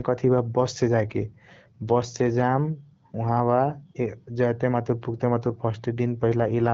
काठी बा बस से जायके बस से जाम उहब जयते माथुर पूगतेमथुर फर्स्ट दिन इलाम